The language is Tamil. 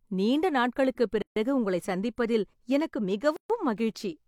நீண்ட நாட்களுக்கு பிறகு உங்களை சந்திப்பதில் எனக்கு மிகவும் மகிழ்ச்சி.